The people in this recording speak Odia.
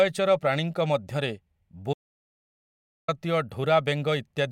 ଉଭୟଚର ପ୍ରାଣୀଙ୍କ ମଧ୍ୟରେ ବୁଲ୍‌ ଭାରତୀୟ ଢୁରା ବେଙ୍ଗ ଇତ୍ୟାଦି